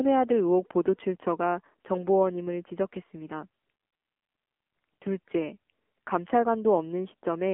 혼외아들 의혹 보도 출처가 정보원임을 지적했습니다. 둘째, 감찰관도 없는 시점에